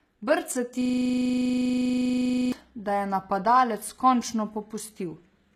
Brcati da je napadalec končno popustil.